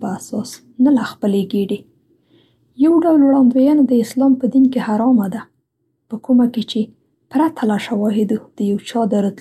په اساس نه له خپلې ګېډې. یو ډول وړاندوېینه د اسلام په دین کې حرامه ده، په کومه چې چې پرته له شواهدو د یو چا د